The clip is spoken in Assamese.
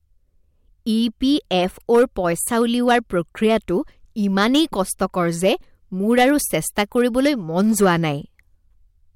ই.পি.এফ.অ'ৰ পইচা উলিওৱাৰ প্ৰক্ৰিয়াটো ইমানেই কষ্টকৰ যে মোৰ আৰু চেষ্টা কৰিবলৈ মন যোৱা নাই।